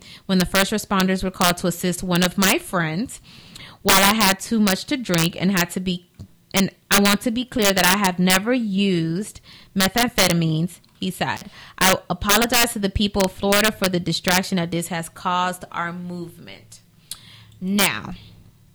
when the first responders were called to assist one of my friends while I had too much to drink and had to be, and I want to be clear that I have never used methamphetamines. He said, I apologize to the people of Florida for the distraction that this has caused our movement. Now,